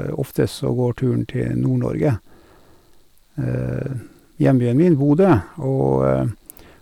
ofte så går turen til Nord-Norge, hjembyen min Bodø, og